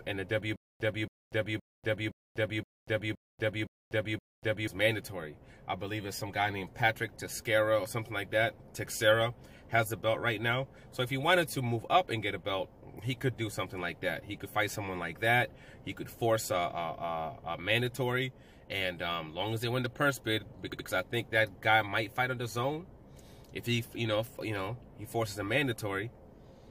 and the WBO mandatory. I believe it's some guy named Patrick Teixeira or something like that. Texera has the belt right now. So if he wanted to move up and get a belt, he could do something like that. He could fight someone like that. He could force a, a, a, a mandatory. And um, long as they win the purse bid, because I think that guy might fight on the zone. If he, you know, you know, he forces a mandatory,